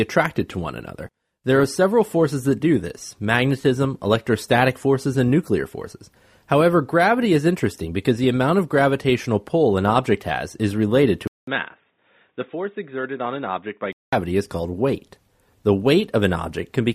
attracted to one another, there are several forces that do this magnetism, electrostatic forces, and nuclear forces. However, gravity is interesting because the amount of gravitational pull an object has is related to its mass. The force exerted on an object by gravity is called weight. The weight of an object can be